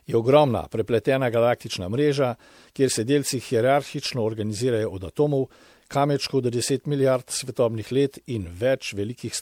Je ogromna, prepletena galaktična mreža, kjer se delci hierarhično organizirajo od atomov, kamenčkov do deset milijard svetlobnih let in več velikih